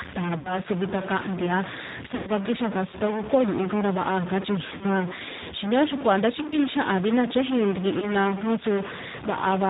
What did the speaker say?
ntaatava, suvitua kantia sava kixia'ka su taku ko'o ñu'uka ra vaaka chi, na xinio yakuva tachi kiji nixiavina cheje tikina'ka su vaava